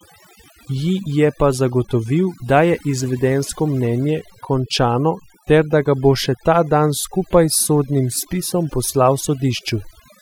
Ji je pa zagotovil, da je izvedensko mnenje končano ter da ga bo še ta dan skupaj s sodnim spisom poslal sodišču.